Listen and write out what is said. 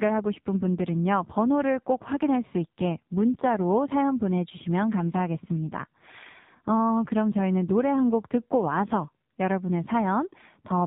연결하고 싶은 분들은요, 번호를 꼭 확인할 수 있게 문자로 사연 보내주시면 감사하겠습니다. 어, 그럼 저희는 노래 한 곡 듣고 와서 여러분의 사연 더